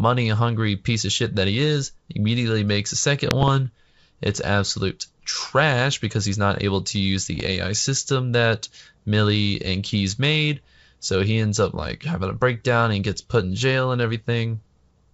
money hungry piece of shit that he is, immediately makes a second one. It's absolute trash because he's not able to use the AI system that Millie and Keys made. So he ends up like having a breakdown and gets put in jail and everything.